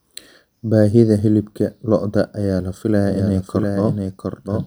Baahida hilibka lo'da ayaa la filayaa inay kordho